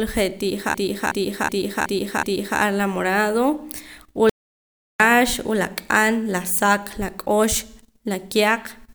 je'tii ja'ar la morado wula rax o la q'an la saq la k'ox la kiaq